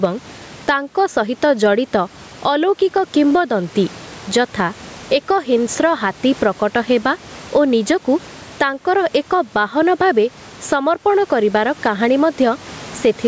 ଏବଂ ତାଙ୍କ ସହିତ ଜଡ଼ିତ ଅଲୌକିକ କିମ୍ବଦନ୍ତୀ, ଯଥା ଏକ ହିଂସ୍ର ହାତୀ ପ୍ରକଟ ହେବା ଓ ନିଜକୁ ତାଙ୍କର ଏକ ବାହନ ଭାବେ ସମର୍ପଣ କରିବାର କାହାଣୀ ମଧ୍ୟ ସେଥିରେ